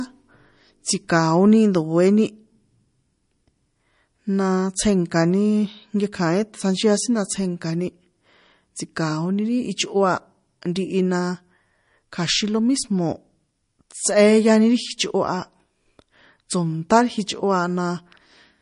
tsi̱ka̱oni ndo̱eni, na tsjènka̱ni nkekja̱in tsjanchia sin na tsje̱nka̱ni, tsi̱ka̱oni ri ichꞌo a ntihi na, kja̱xin lo mismo̱ tsꞌeyani ri jichꞌo a, tso̱nṭá jichꞌo a na,